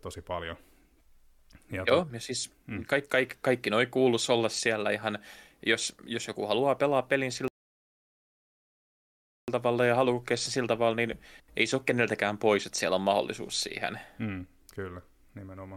tosi paljon. Ja Joo, ja siis mm. kaikki, kaikki, kaikki noi kuuluisi olla siellä ihan, jos, jos joku haluaa pelaa pelin sillä tavalla ja haluaa se sillä tavalla, niin ei se ole keneltäkään pois, että siellä on mahdollisuus siihen. Mm, kyllä, nimenomaan.